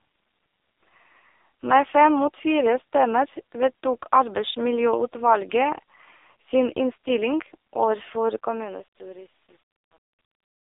Med fem mot fire stemmer vedtok arbeidsmiljøutvalget sin innstilling overfor kommunestyret sist onsdag.